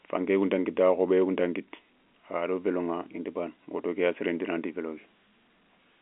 fanke yimmé ntankita, khobé yimé ntankita, kha ado véloηa inta bana woto ké ya siréni dinanti vélo ké.